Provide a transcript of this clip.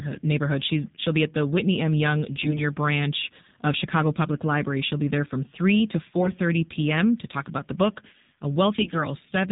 neighborhood. She's, she'll be at the Whitney M. Young Junior Branch of Chicago Public Library. She'll be there from 3 to 4:30 p.m. to talk about the book. A Wealthy Girl Seven